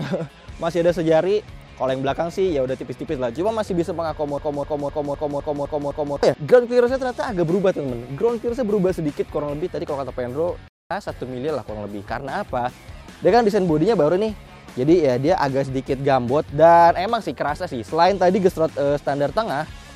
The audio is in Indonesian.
masih ada sejari kalau yang belakang sih ya udah tipis-tipis lah, cuma masih bisa mengakomodir oh ya, ground clearance-nya ternyata agak berubah teman-teman. Ground clearance-nya berubah sedikit kurang lebih tadi kalau kata Penro ya 1 mili lah kurang lebih. Karena apa? Dia kan desain bodinya baru nih. Jadi ya dia agak sedikit gambot dan emang sih kerasa sih. Selain tadi gestrot uh, standar tengah,